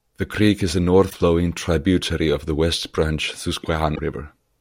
The creek is a north-flowing tributary of the West Branch Susquehanna River.